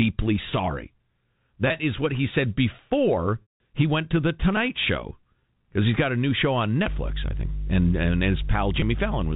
deeply sorry. That is what he said before he went to The Tonight Show, because he's got a new show on Netflix, I think, and, and his pal Jimmy Fallon